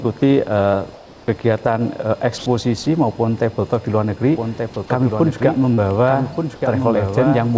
mengikuti uh, kegiatan uh, eksposisi maupun table talk di luar negeri. Kami pun juga membawa travel agent yang punya